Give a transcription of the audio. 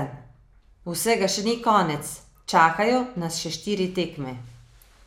"Vsega še ni konec, čakajo nas še štiri tekme.